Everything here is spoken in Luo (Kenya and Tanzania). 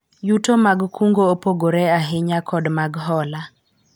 yuto mag kungo opogore ahinya kod mag hola